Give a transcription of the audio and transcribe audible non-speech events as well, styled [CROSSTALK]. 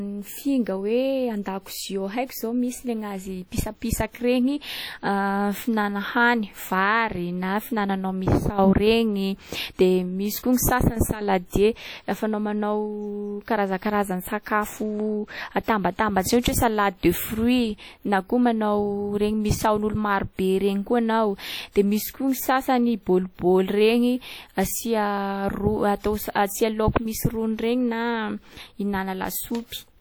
finga hoe an-dakozia ao haiko zao, misy le gnazy pisapisaky regny [HESITATION] fihinana hany, vary, na fihinananao misao regny. De misy koa gny sasany saladier, lafa anao manao karazakarazany sakafo atambatambatsy ohatra hoe salade de fruits, na koa manao regny misaon’olo maro be regny koa anao. De misy koa gny sasany bôlibôly regny, asià ro- atao sa- asià laoky misy rony regny na ihinàna lasopy.